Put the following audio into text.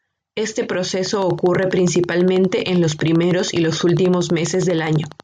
Este proceso ocurre principalmente en los primeros y los últimos meses del año.